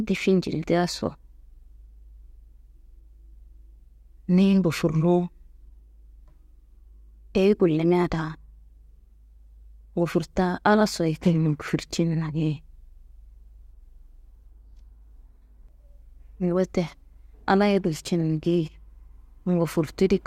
difi njirdaso, niyi ngofurrowo eyi gullimia daa gofurta Allahso ye kinjin gofurcinna geyi. Wote Allahayi gulcin geyi: « Ngufortu di